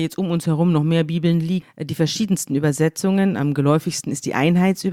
jetzt um uns herum noch mehr Bibeln liegen. äh, die verschiedensten Übersetzungen. Am geläufigsten ist die